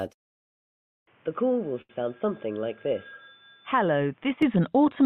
The call will sound something like this. Hello, this is an automated